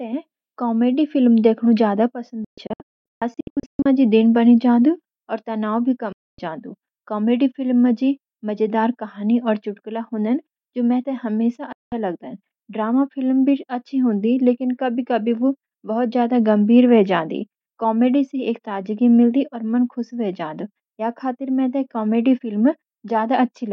मेते comedy film देखनू जादा पसंद छ। हंसी खुशी माजी दिन बानी जंदु और तनाव भी कम होंडु। कॉमेडी फिल्म माजी मजेदार कहानी और चुटकला होंदन जू मेते हमें अच्छा लगदां। ड्रामा फिल्म भी अच्छी होंदी लेकिन कभी-कभी वु बहुत ज्यादा गंभीर वे जांदी। कॉमेडी सी एक ताजगी मिलदी और मन खुस वी जांदू। यखतीर में कॉमेडी फिल्म ज्यादा अच्छी